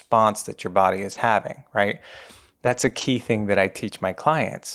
response that your body is having, right? That's a key thing that I teach my clients.